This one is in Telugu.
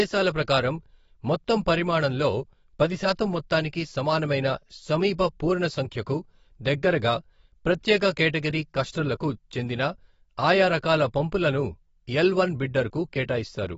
ఆదేశాల ప్రకారం మొత్తం పరిమాణంలో పది శాతం మొత్తానికి సమానమైన సమీప పూర్ణ సంఖ్యకు దగ్గరగా ప్రత్యేక కేటటగిరీ, క్లస్టర్కు చెందిన ఆయా రకాల పంపులను ఎల్ వన్ బిడ్డర్కు కేటాయిస్తారు.